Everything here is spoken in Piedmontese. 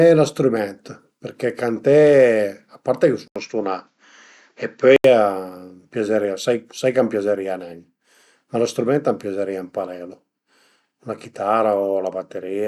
ün strument perché canté, a parte che sun stunà e pöi a m'piazërìa, sai sai ch'a m'piazerìa nen, ma lë strüment a m'piazerìa ëmparelu, la chitara o la baterìa